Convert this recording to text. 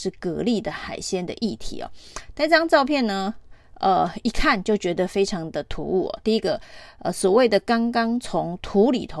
是蛤蜊的海鲜的议题哦。但这张照片呢，呃，一看就觉得非常的突兀哦。第一个，呃，所谓的刚刚从土里头